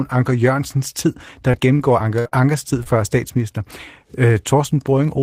Anker Jørgensens tid, der gennemgår Anker, Ankers tid før statsminister. Øh, Thorsten Brøring